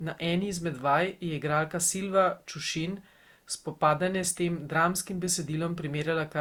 Na eni izmed vaj je igralka Silva Čušin spopadanje s tem dramskim besedilom primerjala